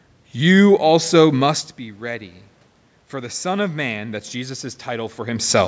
You also must be ready, for the Son of Man, that's Jesus' title for himself